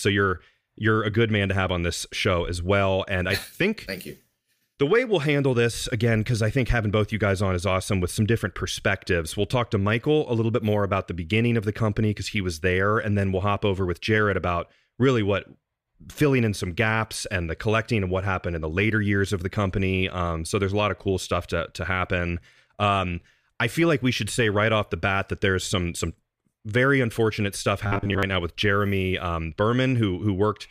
So, you're you're a good man to have on this show as well. And I think thank you. The way we'll handle this, again, because I think having both you guys on is awesome with some different perspectives. We'll talk to Michael a little bit more about the beginning of the company because he was there, and then we'll hop over with Jared about really what filling in some gaps and the collecting and what happened in the later years of the company. Um, so there's a lot of cool stuff to, to happen. Um, I feel like we should say right off the bat that there's some some very unfortunate stuff happening right now with Jeremy um, Berman, who who worked